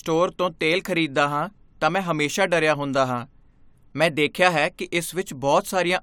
Store ਤੋਂ ਤੇਲ ਖਰੀਦਦਾ ਹਾਂ ਤਾਂ ਮੈਂ ਹਮੇਸ਼ਾ ਡਰਿਆ ਹੁੰਦਾ ਹਾਂ। ਮੈਂ ਦੇਖਿਆ ਹੈ ਕਿ ਇਸ ਵਿੱਚ ਬਹੁਤ ਸਾਰੀਆਂ